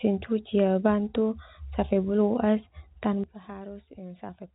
Bantu safe baloas tanpa harus safe